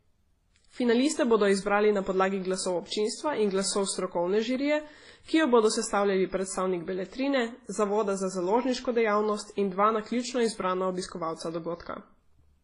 Finaliste bodo izbrali na podlagi glasov občinstva in glasov strokovne žirije, ki jo bodo sestavljali predstavnik Beletrine, zavoda za založniško dejavnost, in dva naključno izbrana obiskovalca dogodka.